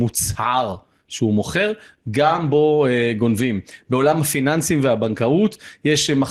מוצהר שהוא מוכר, גם בו אה, גונבים. בעולם הפיננסים והבנקאות יש